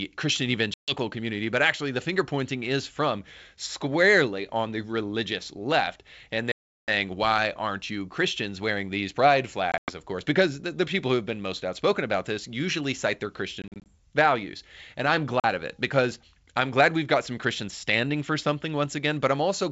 Christian evangelical community, but actually the finger pointing is from squarely on the religious left. And saying, why aren't you Christians wearing these pride flags, of course? Because the, the people who have been most outspoken about this usually cite their Christian values. And I'm glad of it because I'm glad we've got some Christians standing for something once again, but I'm also